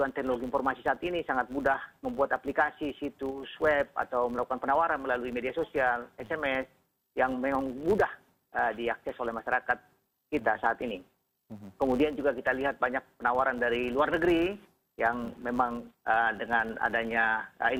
teknologi informasi saat ini sangat mudah membuat aplikasi, situs, web, atau melakukan penawaran melalui media sosial, SMS, mhm. yang memang mudah uh, diakses oleh masyarakat kita mhm. saat ini. Kemudian juga kita lihat banyak penawaran dari luar negeri yang memang uh, dengan adanya uh,